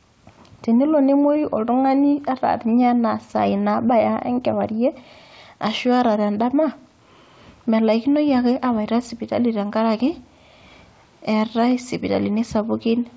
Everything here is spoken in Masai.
Tenelo nemwoiyu oltang'ani ata too isaii naabaya enkewarie, ashu ata te endama, melaikino ake awaita sipitali enkaraki, eatai isipitalini sapukin,